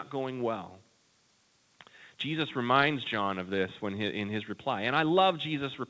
going well. Jesus reminds John of this when he, in his reply, and I love Jesus'